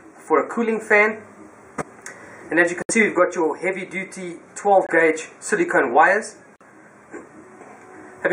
for a cooling fan. And as you can see, we've got your heavy duty 12 gauge silicone wires. Having